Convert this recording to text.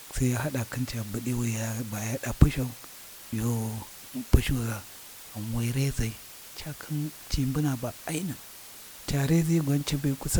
Sai ya haɗa khinca buɗi wi yaba yaɗa pushau, yu pushuʒa, ghan we reʒai ca khin ci mbuna ba ainun ca reʒi gwan cabe kusan